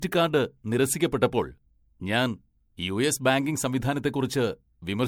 Card നിരസിക്കപ്പെട്ടപ്പോൾ ഞാൻ US. Banking സംവിധാനത്തെക്കുറിച്ച്